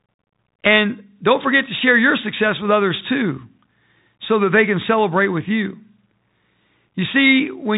And don't forget to share your success with others too, so that they can celebrate with you. You see, when